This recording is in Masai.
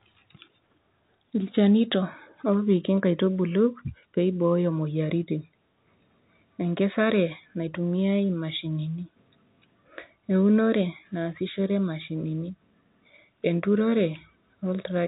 Ilchanito opiki nkaitubulu peibooyo moyiaritin, enkisare naitumiaai imashinini l,eunore nasishoreki mashinini, enturore oltarakita